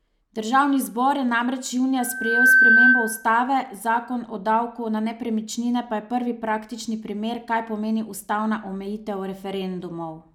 Državni zbor je namreč junija sprejel spremembo ustave, zakon o davku na nepremičnine pa je prvi praktični primer, kaj pomeni ustavna omejitev referendumov.